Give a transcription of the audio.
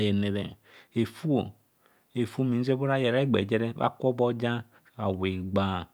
ayeng nere efu efu mma nzeb ora husere egbejere bhakubho beoja bhawwa igba